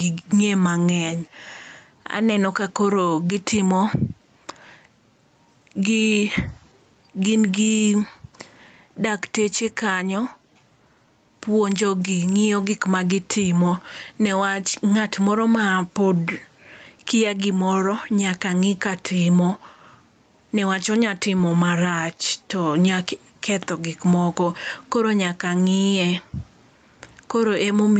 ging'e mang'eny. Aneno ka koro gitimo gi gin gi dakteche kanyo puonjo gi ngiyo gik ma gitimo newach ng'at moro ma pod kia gimoro nyaka ng'i katimo niwach onya timo marach to nya ketho gik moko koro nyaka ng'iye koro emomiyo